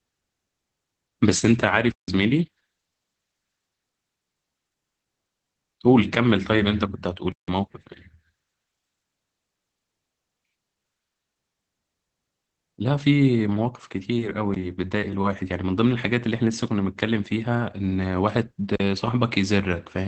بس انت عارف زميلي قول كمل طيب انت كنت هتقول موقف ايه؟ لا في مواقف كتير قوي بتضايق الواحد يعني من ضمن الحاجات اللي احنا لسه كنا بنتكلم فيها ان واحد صاحبك يزرك